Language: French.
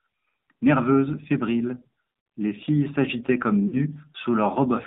Nerveuses, fébriles, les filles s'agitaient comme nues sous leurs robes à